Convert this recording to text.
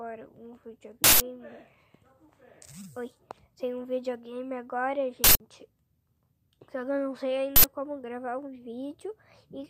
um videogame. Oi, tem um videogame agora, gente. Só que eu não sei ainda como gravar um vídeo e